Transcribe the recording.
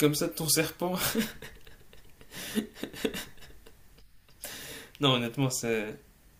comme ça de ton serpent? Non, honnêtement, c'est.